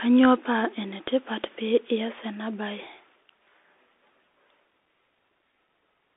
Kainyio paa enetipat pee eyas ena mbae